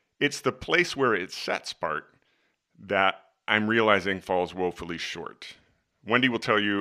It's the place where it sets part that I'm realizing falls woefully short. Wendy will tell you